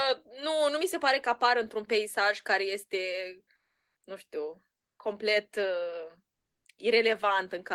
nu, nu mi se pare că apar într-un peisaj care este, nu știu, complet uh, irelevant în